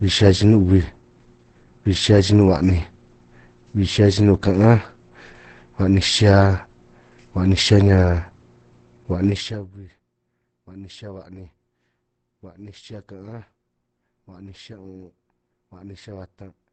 Bij xihia yinun' huij, bij yinun' ba'ninj, bij xihia yinun ka'ánj, hua'ninj xihia, hua'ninj xihia ñan, ba'ninj xihia bij, ba'ninj xihia ba'ninj, ba'ninj xihia ka'ánj, ba'ninj xihia un'un', ba'ninj xihia batan',